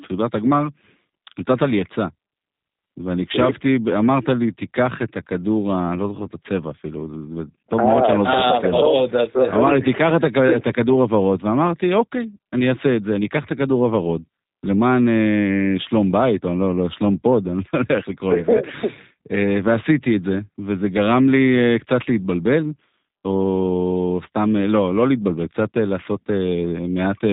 צרידת הגמר, נתת לי עצה. ואני הקשבתי, אוקיי. אמרת לי, תיקח את הכדור, אני לא זוכר את הצבע אפילו, זה טוב אה, מאוד שאני לא זוכר את אה, הצבע. אמר לי, תיקח את הכדור הוורוד, ואמרתי, אוקיי, אני אעשה את זה, אני אקח את הכדור הוורוד. למען אה, שלום בית, או לא, לא, שלום פוד, אני לא יודע איך לקרוא לזה. אה, ועשיתי את זה, וזה גרם לי אה, קצת להתבלבל, או סתם, אה, לא, לא להתבלבל, קצת אה, לעשות אה, מעט אה,